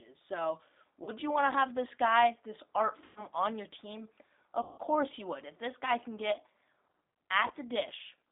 So, would you want to have this guy, this art form on your team? Of course you would. If this guy can get at the dish